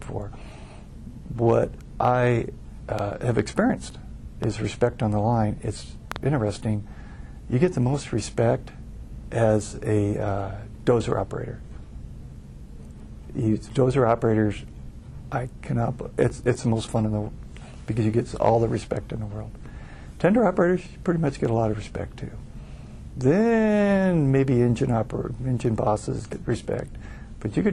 four. What I uh, have experienced is respect on the line. It's interesting you get the most respect as a uh, dozer operator. You, dozer operators, I cannot. It's it's the most fun in the because you get all the respect in the world. Tender operators, you pretty much get a lot of respect too. Then maybe engine operator, engine bosses get respect, but you get